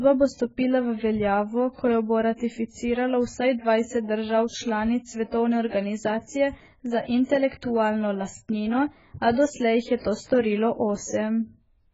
bo stopila v veljavo, ko jo bo ratificiralo vsaj dvajset držav članic Svetovne organizacije za intelektualno lastnino, a doslej jih je to storilo osem.